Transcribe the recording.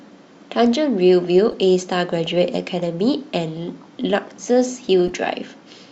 Tanjong Rhu View Astar Graduate Academy and Luxus Hill Drive